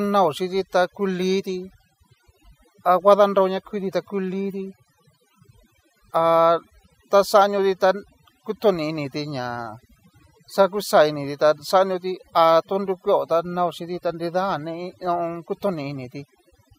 tanao chinti tá, ta ku liti a va danrao na kuti ta ku linti ha ta xanioti ta kutoni initi ña, xa kuxa initi ta xanioti ha to nrukueo ta nao chinti ta nridajan ne kutoni initi